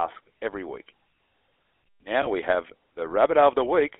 every week. Now we have the rabbit of the week